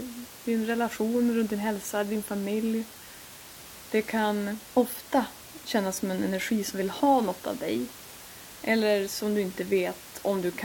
din relation, runt din hälsa, din familj. Det kan ofta kännas som en energi som vill ha något av dig. Eller som du inte vet om du